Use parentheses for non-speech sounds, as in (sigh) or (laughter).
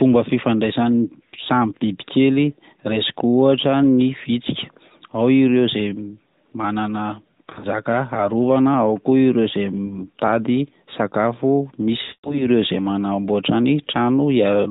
Fomba fifandraisany samy biby kely, raisiko ohatra ny vitsika ao ireo zay (hesitation) manana mpanjaka harovana ao koa ireo (hesitation) zay mitady sakafo ,misy ireo zay manaboatra ny trano